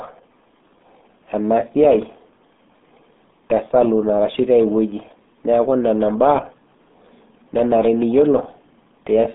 ena siai tesaluun ashu tiaiwoji. Neeku niana imbaa, nenare niyiolo, pee ias